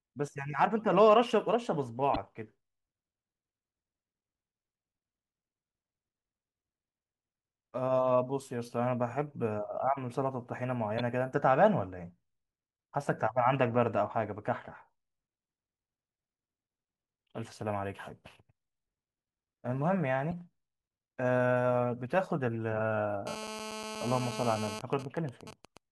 بس يعني عارف انت اللي هو رشه رشه بصباعك كده آه بص يا اسطى انا بحب اعمل سلطه طحينه معينه كده انت تعبان ولا ايه حاسك تعبان عندك برد او حاجه بكحكح الف سلام عليك يا حبيبي المهم يعني آه بتاخد ال آه، اللهم صل على النبي كنت بتكلم في ايه